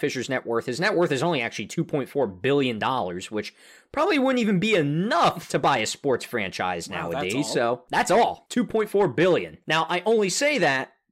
Fisher's net worth. His net worth is only actually $2.4 billion, which probably wouldn't even be enough to buy a sports franchise wow, nowadays. That's so that's all. $2.4 billion. Now I only say that